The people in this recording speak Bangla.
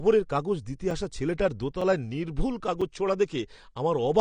খবরের কাগজ দিতে আসা ছেলেটার দোতলায় নির্ভুল কাগজ ছোঁড়া দেখে আমার